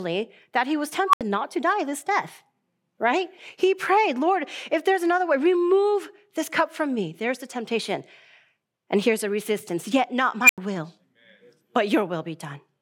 that he was tempted not to die this death, right? He prayed, Lord, if there's another way, remove this cup from me. There's the temptation. And here's the resistance yet not my will, but your will be done.